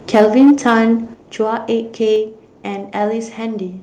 Kelvin Tan Chua Ek Kay and Ellice Handy